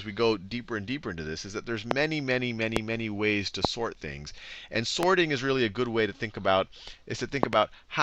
we go deeper and deeper into this, is that there's many, many, many, many ways to sort things. And sorting is really a good way to think about is to think about